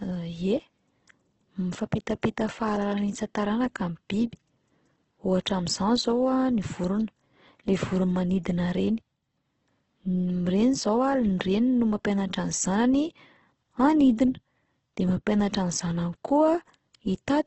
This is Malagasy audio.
Ie, mifampitampita fahalalana isan-taranaka ny biby, ohatra amin'izany izao a ny vorona, le voro-manidina ireny, ireny izao a ny reniny no mampianatra ny zanany hanidina, de mampianatra ny zanany koa hitady